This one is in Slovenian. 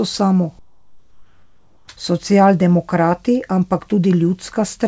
samo socialdemokrati, ampak tudi ljudska